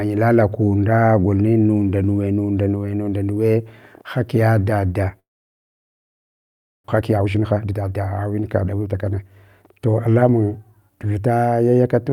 manya lala kunda gulmi, mu ndanuwe mu danuwe hakiya dada, hakiya udʒin tu dada aka awinka tu dawita kana. To allamu vita yayaka